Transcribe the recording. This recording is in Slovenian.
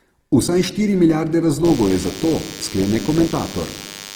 Vsaj štiri milijarde razlogov je za to, sklene komentator.